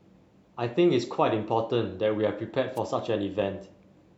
I think it's quite important that we are prepared for such an event